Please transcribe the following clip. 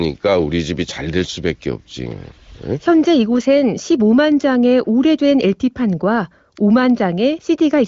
우리 집이 잘 될 수밖에 없지. 현재 이곳엔 15만 장의 오래된 LP판과 5만 장의 CD가